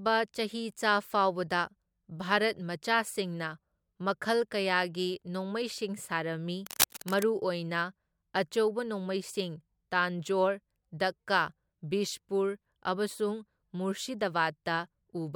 ꯆꯍꯤꯆꯥ ꯐꯥꯎꯕꯗ ꯚꯥꯔꯠ ꯃꯆꯥꯁꯤꯡꯅ ꯃꯈꯜ ꯀꯌꯥꯒꯤ ꯅꯣꯡꯃꯩꯁꯤꯡ ꯁꯥꯔꯝꯃꯤ, ꯃꯔꯨꯑꯣꯏꯅ ꯑꯆꯧꯕ ꯅꯣꯡꯃꯩꯁꯤꯡ, ꯇꯥꯟꯖꯣꯔ, ꯗꯛꯀꯥ, ꯕꯤꯖꯄꯨꯔ ꯑꯃꯁꯨꯡ ꯃꯨꯔꯁꯤꯗꯕꯥꯗꯇ ꯎꯕ